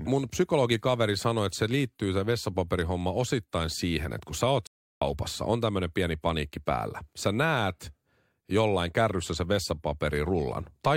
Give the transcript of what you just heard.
Mun psykologikaveri sanoi, että se liittyy se vessapaperihomma osittain siihen, että kun sä oot kaupassa, on tämmöinen pieni paniikki päällä. Sä näet, jollain kärryssä se vessapaperin rullan. Tai